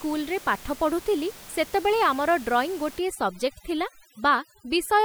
ସ୍କୁଲରେ ପାଠ ପଢ଼ୁଥିଲି, ସେତେବେଳେ ଆମର ଡ୍ରଇଂ ଗୋଟିଏ ସବଜେକ୍ଟ ଥିଲା ବା ବିଷୟ